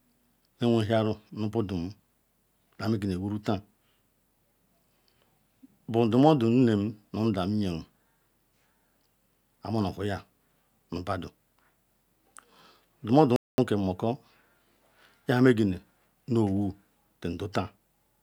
me wehiaru nu budu kponu magaru wuru taa bu ndumu-odu nnem nu ndam yeru kpo ma nu owehia nu badu. Ndumuodu ke muko jiga nowo tan dutaan.